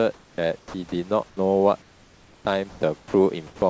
that he did not know what time the crew informed